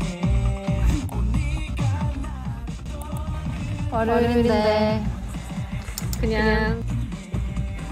월요일인데 그냥